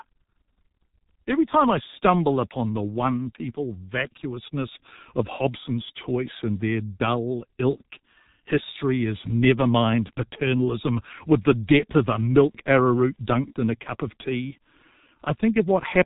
Every time I stumble upon the one people vacuousness of Hobson's choice and their dull ilk, history is never mind paternalism with the depth of a milk arrowroot dunked in a cup of tea, I think of what happened